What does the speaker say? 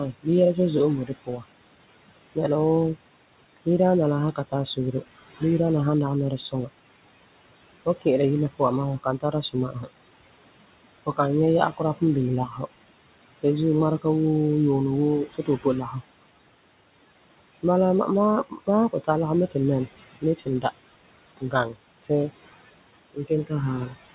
suŋa gee yɛla zo'e zo'e n ni bɔna bini Dɛna wuu yidaana la san ka tara sugeri bii yidaana la san dagena nɛresuŋa, fu san ki'ira yire la puan amaa fu kan tara suma'asum. Fu kan nyɛ yɔ'ɔ kuraa pugum biŋe lagefɔ. Beni zuo ŋmarega woo, yuunɛ woo see ti fu bo lagefɔ. Bala la ma san kɔ'ɔm tara lagefɔ ma yeti n mɛ mɛ bii ti n da gaŋɛ ti n kiŋɛ haɛ la.